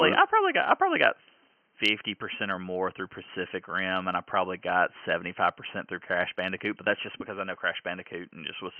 I probably got. I probably got 50% or more through Pacific Rim, and I probably got 75% through Crash Bandicoot, but that's just because I know Crash Bandicoot and just was